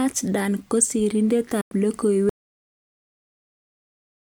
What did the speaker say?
Mat Dan ko sirindet logoiwek